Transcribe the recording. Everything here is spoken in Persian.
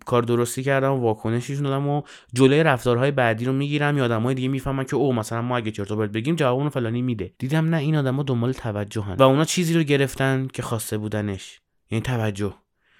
کار درستی کردم و واکنششون دادم و جلوی رفتارهای بعدی رو میگیرم یا آدمای دیگه میفهمن که او مثلا ما اگه چرتو و بگیم جواب فلانی میده دیدم نه این آدما دنبال توجهن و اونا چیزی رو گرفتن که خواسته بودنش یعنی توجه